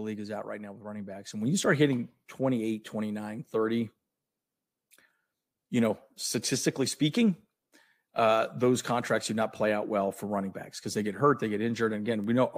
league is at right now with running backs. And when you start hitting 28, 29, 30, you know, statistically speaking, uh, those contracts do not play out well for running backs because they get hurt, they get injured. And again, we know